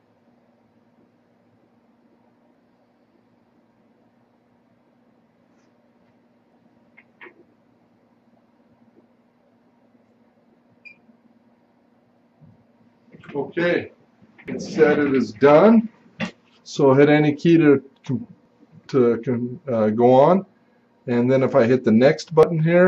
Okay, it said it is done. So hit any key to, to uh, go on. And then if I hit the next button here,